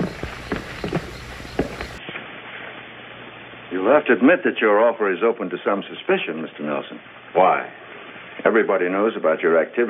You'll have to admit that your offer is open to some suspicion, Mr. Nelson. Why? Everybody knows about your activities